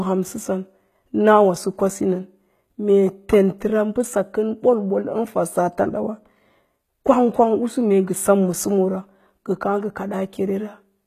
hamsəsan, nawaso kwasinən mee tentəra mbəsa kən bolbon ən fədsaa tandawa. Kwangkwang usu mee ngə sem ma səmoora ngə káá ngə kadaa kerera,